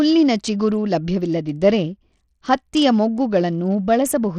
ಹುಲ್ಲಿನ ಚಿಗುರು ಲಭ್ಯವಿಲ್ಲದಿದ್ದರೆ ಹತ್ತಿಯ ಮೊಗ್ಗುಗಳನ್ನು ಬಳಸಬಹುದು.